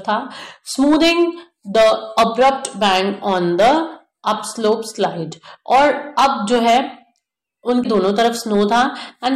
था smoothing the abrupt bang on the upslope slide और अब जो है उनके दोनों तरफ स्नो था एंड